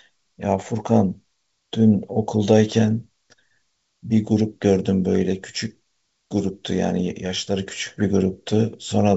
Ya Furkan, dün okuldayken bir grup gördüm böyle küçük gruptu yani yaşları küçük bir gruptu. Sonradan